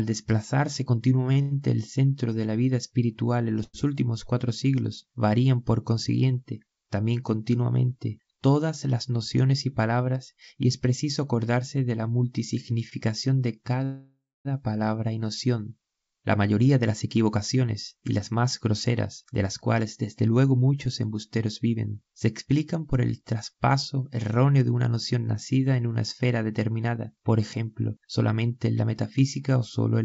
desplazarse continuamente el centro de la vida espiritual en los últimos cuatro siglos, varían por consiguiente, también continuamente, todas las nociones y palabras, y es preciso acordarse de la multisignificación de cada palabra y noción, la mayoría de las equivocaciones, y las más groseras, de las cuales desde luego muchos embusteros viven, se explican por el traspaso erróneo de una noción nacida en una esfera determinada, por ejemplo, solamente en la metafísica o solo en